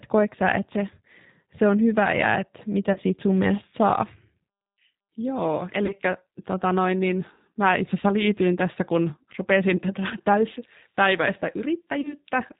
koeksä, että se, se on hyvä ja että mitä siitä sun mielestä saa. Joo, eli tota noin, niin mä itse asiassa liityin tässä, kun rupesin tätä täyspäiväistä yrittäjyyttä